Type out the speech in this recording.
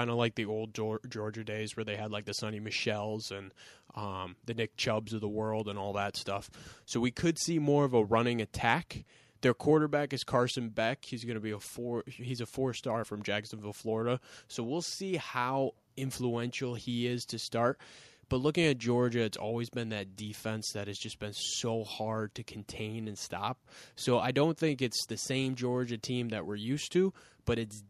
of like the old Georgia days where they had like the Sony Michels and um, the Nick Chubbs of the world and all that stuff. So we could see more of a running attack. Their quarterback is Carson Beck. He's going to be a four. He's a four star from Jacksonville, Florida. So we'll see how influential he is to start. But looking at Georgia, it's always been that defense that has just been so hard to contain and stop. So I don't think it's the same Georgia team that we're used to, but it's